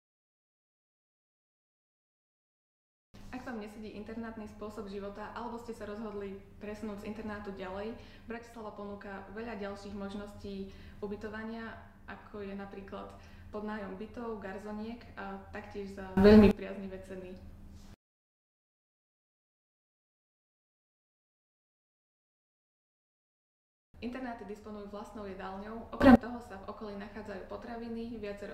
vám nesedí internátny spôsob života alebo ste sa rozhodli presunúť z internátu ďalej, Bratislava ponúka veľa ďalších možností ubytovania, ako je napríklad podnájom bytov, garzoniek a taktiež za veľmi priaznivé ceny. Internáty disponujú vlastnou jedálňou, okrem toho sa v okolí nachádzajú potraviny, viacero